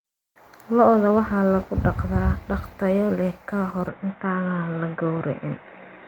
Lo'da waxaa lagu dhaqdaa daaq tayo leh ka hor intaan la gowracin.